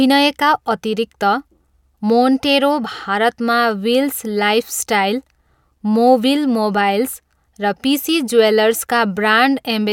अभिनयका अतिरिक्त, मोन्टेरो भारतमा विल्स लाइफस्टाइल, मोभिल मोबाइल्स र पिसी ज्वेलर्सका ब्रान्ड